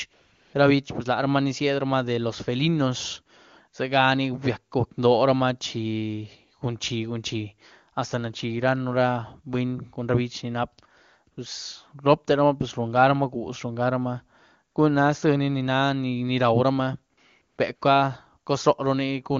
ra biéch láhramaa ziedramaa de los felinos, zieganí byac-guc´dóohramaa chi gunxhi-gunxhi hasta naxhi ranhú ra buny cun ra biéch ni nap bzzs ropterumaa pz rungaramaa guz, rungaramaa, cun ni na ztíení ní rawramaa, becw áh cozroruní gun